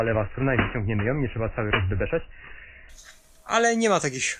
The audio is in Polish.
lewa strona i wyciągniemy ją, nie trzeba cały rozbebeszać ale nie ma takich,